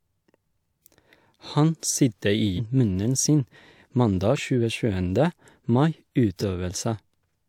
- Han sydde igjen munnen sin mandag 27. mai uten bedøvelse.